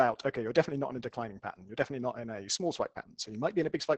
out, okay, you're definitely not in a declining pattern. You're definitely not in a small spike pattern. So you might be in a big spike